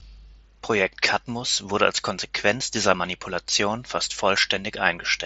Projekt Cadmus wurde als Konsequenz dieser Manipulation fast vollständig eingestellt.